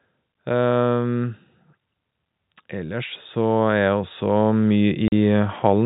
Ellers så er jeg også mye i hallen.